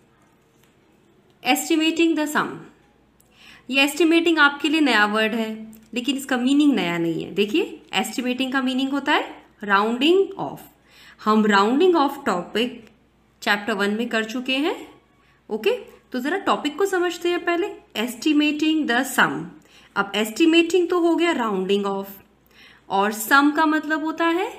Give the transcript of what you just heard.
estimating the sum. ये estimating आपके लिए नया word है लेकिन इसका meaning नया नहीं है देखिए estimating का meaning होता है rounding off. हम rounding off topic chapter 1 में कर चुके हैं ओके okay? तो ज़रा टॉपिक को समझते हैं पहले एस्टिमेटिंग द सम अब एस्टिमेटिंग तो हो गया राउंडिंग ऑफ और सम का मतलब होता है